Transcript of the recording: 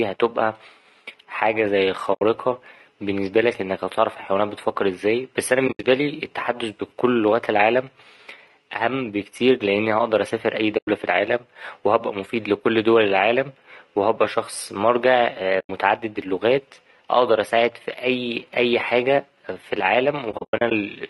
هتوبقى حاجة زي خارقة بالنسبالك إنك هتعرف الحيوانات بتفكر ازاي، بس أنا بالنسبالي التحدث بكل لغات العالم أهم بكتير لأني هقدر أسافر اي دولة في العالم وهبقى مفيد لكل دول العالم وهبقى شخص مرجع متعدد اللغات أقدر أساعد في أي ـ أي حاجة حاجة في العالم وهبقى أنا